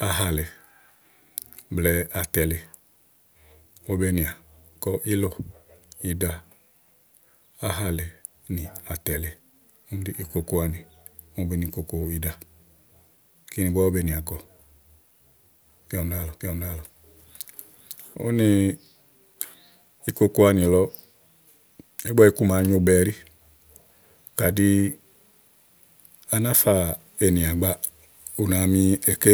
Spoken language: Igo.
áhà lèe blɛ̀ɛ àtɛ̀ lèe ówó be nìà kɔ ílɔ̀, iɖa, áhà lèe nì àtɛ̀ lèe. Kíni ɖí ikokoanì kínì bèé ni koko iɖa. Kíni búá ówó be nìà kɔ yá úni ɖíàlɔ úni ikoko anì lɔ, ígbɔ iku ma nyòobe ɛɖí. Kàɖi á ná fà ènìà gbàa, ù nà mi èkè